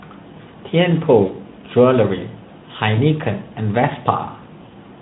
Tianpo Jewellery Heinekein and Vespa